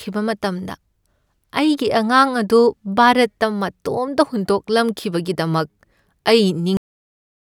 ꯃꯇꯝꯗ ꯑꯩꯒꯤ ꯑꯉꯥꯡ ꯑꯗꯨ ꯚꯥꯔꯠꯇ ꯃꯇꯣꯝꯇ ꯍꯨꯟꯗꯣꯛꯂꯝꯈꯤꯕꯒꯤꯗꯃꯛ ꯑꯩ